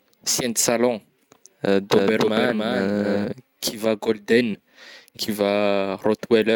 chien de salon, doberman ah, kivà golden, kivà rottweiler.